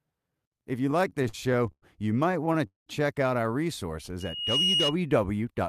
If you like this show, you might want to check out our resources at